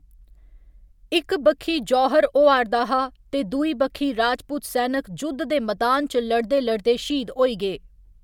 इक बक्खी जौहर होआ'रदा हा ते दूई बक्खी राजपूत सैनक जुद्ध दे मैदान च लड़दे लड़दे श्हीद होई गे।